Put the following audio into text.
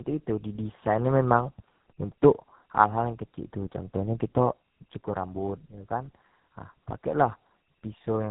itu tu do desain nyo tu memang untuk hal-hal yang kecik tu contoh nyo kan untuk cukur rambut kan nah itu kan pakek lah piso yang